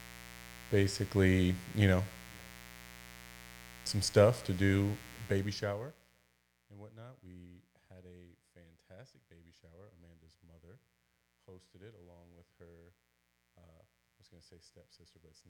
basically, you know, some stuff to do baby shower and whatnot. We had a fantastic baby shower. Amanda's mother hosted it along with her, uh, I was going to say stepsister, but it's